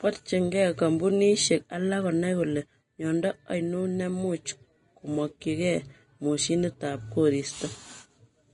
Borchinke kopunishek alak konai kole miondo anon nemuch komokyike moshinit tab koristo.